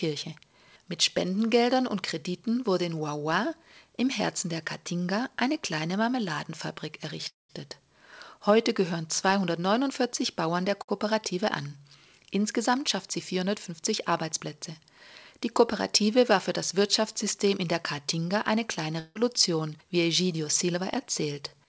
Kirche. Mit Spendengeldern und Krediten wurde in Wawa, im Herzen der Katinga, eine kleine Marmeladenfabrik errichtet. Heute gehören 249 Bauern der Kooperative an. Insgesamt schafft sie 450 Arbeitsplätze. Die Kooperative war für das Wirtschaftssystem in der Katinga eine kleine Revolution, wie Egidio Silva erzählt.